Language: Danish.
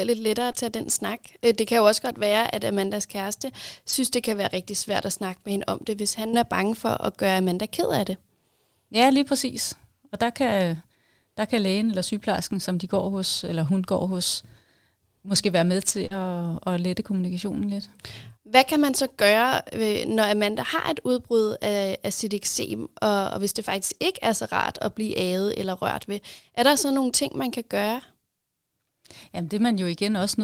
lidt lettere at tage den snak. Øh, det kan jo også godt være, at Amandas kæreste synes, det kan være rigtig svært at snakke med hende om det, hvis han er bange for at gøre Amanda ked af det. Ja, lige præcis. Og der kan, der kan lægen eller sygeplejersken, som de går hos, eller hun går hos, måske være med til at, at lette kommunikationen lidt. Hvad kan man så gøre, øh, når Amanda har et udbrud af, af sit eksem, og, og hvis det faktisk ikke er så rart at blive adet eller rørt ved? Er der så nogle ting, man kan gøre? Jamen det er man jo igen også